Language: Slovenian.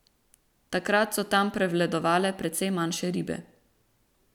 Takrat so tam prevladovale precej manjše ribe.